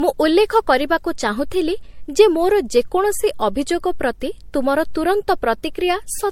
ମୁଁ ଉଲ୍ଲେଖ କରିବାକୁ ଚାହୁଁଥିଲି ଯେ ମୋର ଯେକୌଣସି ଅଭିଯୋଗ ପ୍ରତି ତୁମର ତୁରନ୍ତ ପ୍ରତିକ୍ରିୟା